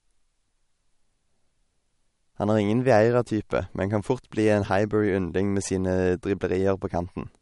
Han er ingen Vieira-type , men kan fort bli en Highbury-yndling med sine driblerier på kanten.